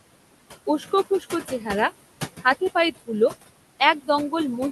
উস্কোখুস্কো চেহারা হাতেপায়ে ধুলো এক দঙ্গল